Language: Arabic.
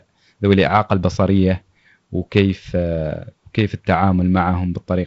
ذوي الاعاقه البصريه وكيف كيف التعامل معهم بالطريقه